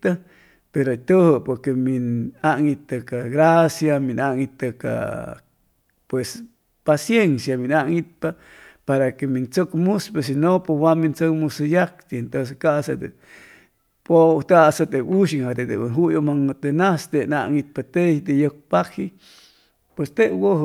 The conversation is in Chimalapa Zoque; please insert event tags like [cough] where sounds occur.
pero hʉy tʉjʉpa que min aŋitʉ ca gracia min aŋitʉ ca pues paciencia que min aŋitpa para que min tzʉcmuspa shinʉ pues wa min tzʉcmusʉ yaaŋ y entʉns ca'sa [hesitation] wishin jate tep ʉn jullʉŋmaŋʉ te nas ten aŋitpa teji te yʉgpaqji pues tep wʉjʉ